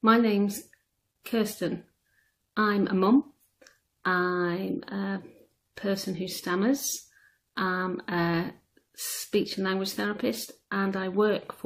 my name's Kirsten. I'm a mum. I'm a person who stammers. I'm a speech and language therapist and I work